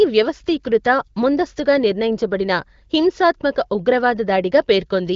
వ్యవస్థీకృత, ముందస్తుగా నిర్ణయించబడిన హింసాత్మక ఉగ్రవాద దాడిగా పేర్కొంది.